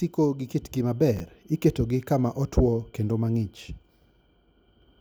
siko gi kitgi maber, iketogi kama otwo kendo ma ng'ich.